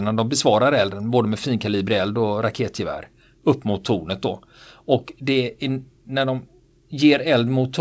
de besvarar elden både med finkalibrig eld och raketgevär upp mot tornet då. Och det är, när de ger eld mot